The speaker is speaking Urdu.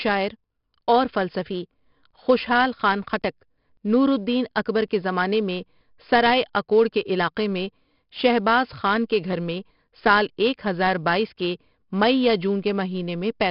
شاعر اور فلسفی خوشحال خان خٹک نور الدین اکبر کے زمانے میں سرائے اکوڑ کے علاقے میں شھباز خان کے گھر میں سال ایک ہزار بایس کے مئی یا جون کے مہینے میں